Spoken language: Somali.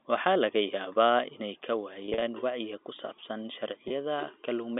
Waxaa laga yaabaa inay ka waayaan wacyiga ku saabsan sharciyada